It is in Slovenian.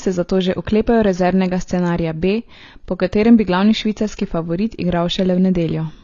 se zato že oklepajo rezervnega scenarija B, po katerem bi glavni švicarski favorit igral šele v nedeljo.